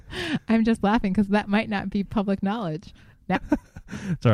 I'm just laughing because that might not be public knowledge. Now it's all